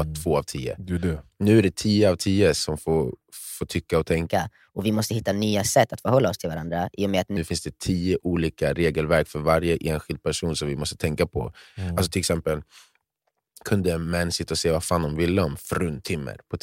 var två av tio. Du, du. Nu är det tio av tio som får, får tycka och tänka. Och Vi måste hitta nya sätt att förhålla oss till varandra i och med att nu finns det tio olika regelverk för varje enskild person som vi måste tänka på. Mm. Alltså Till exempel, kunde män sitta och se vad fan de ville om fruntimmer på